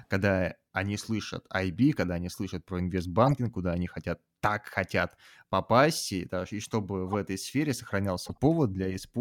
когда они слышат IB, когда они слышат про инвестбанкинг, куда они хотят, так хотят попасть, и, да, и чтобы в этой сфере сохранялся повод для